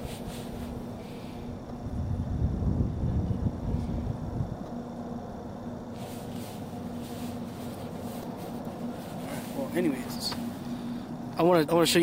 Anyways, I want to I want to show you